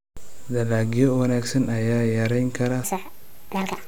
Dalagyo wanaagsan ayaa yarayn kara socdaalka.